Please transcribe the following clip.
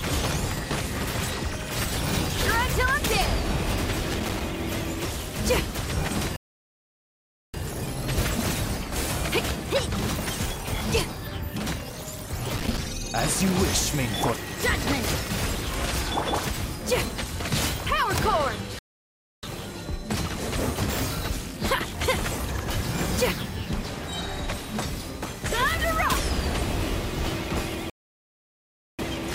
You're until I'm dead. As you wish, main court. Judgment! Power core! Hmm.